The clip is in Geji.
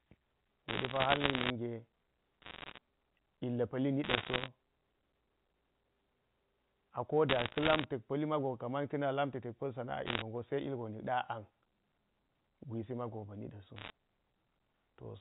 gweda pa harnaka ninge illa pali nidaso. A koɗa i lam taka palli mago kaman kana lamti tak pal sana’a ilgon go sai nikda a an. Gwisi mago bi nidas to